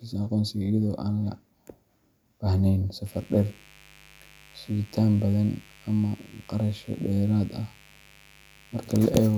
aqoonsiga iyada oo aan loo baahnayn safar dheer, sugitaan badan, ama kharashyo dheeraad ah. Marka la eego